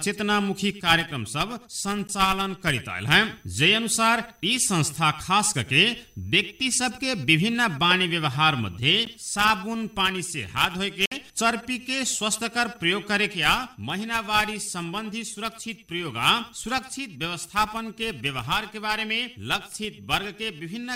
चेतना मुखी कार्यक्रम सब संचालन करिताल है जे अनुसार ई संस्था खास करके व्यक्ति सबके विभिन्न बानी व्यवहार मध्ये साबुन पानी से हाथ के चर्पी के स्वस्थ कर प्रयोग करे क्या महीनावारी संबंधी सुरक्षित प्रयोग हाँ, सुरक्षित व्यवस्थापन के व्यवहार के बारे में लक्षित वर्ग के विभिन्न